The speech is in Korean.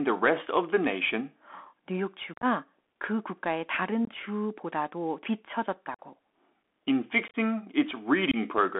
the rest of the nation. 뉴욕주가 그 국가의 다른 주보다도 뒤처졌다고. In fixing its reading program.